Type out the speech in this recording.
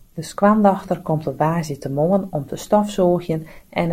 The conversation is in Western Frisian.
De skoandochter komt op woansdeitemoarn om te stofsûgjen en it